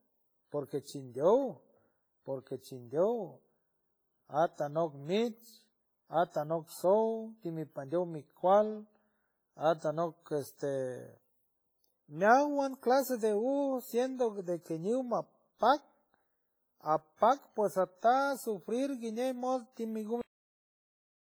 porque chindiow porque chindiow atanok mitch, atanok sow, timmi pandiow mi kual atanok este meawan clase de us siendo de que ñiw mapac, apac pues ata sufrir guiñe mod timi gume